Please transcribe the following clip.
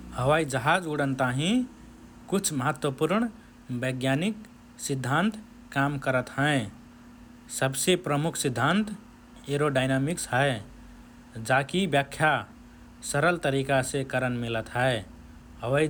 हवाईजहाज उडन ताहिँ कुछ महत्पूर्ण वैज्ञानिक सिद्धान्त काम करत हएँ । सबसे प्रमुख सिद्धान्त एरोडाइनामिक्स हए । जाकि व्यख्या सरल तारिकासे करन मिलत हए ।